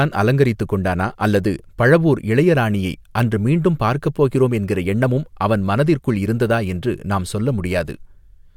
அலங்கரித்துக் கொண்டானா அல்லது பழவூர் இளையராணியை அன்று மீண்டும் பார்க்கப் போகிறோம் என்கிற எண்ணமும் அவன் மனதிற்குள் இருந்ததா என்று நாம் சொல்ல முடியாது.